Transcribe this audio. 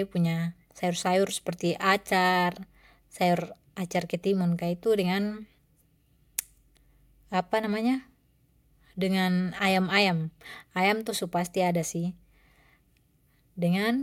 de punya sayur sayur seperti acar, sayur acar ketimun kah itu dengan dengan ayam ayam, ayam tu su pasti ada sih dengan,